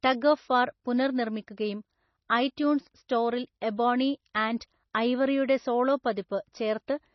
tug of war പുനർനിർമ്മിക്കുകയും iTunes സ്റ്റോറിൽ ebony and ഐവറിയുടെ സോളോ പതിപ്പ് ചേർത്ത്